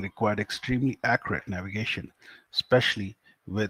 required extremely accurate navigation, especially with